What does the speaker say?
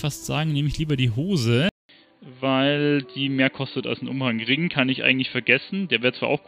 fast sagen, nehme ich lieber die Hose weil die mehr kostet als ein Umhang. Ring kann ich eigentlich vergessen. Der wäre zwar auch